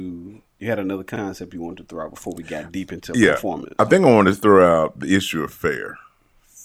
you had another concept you wanted to throw out before we got deep into yeah, performance. I think I wanted to throw out the issue of fair.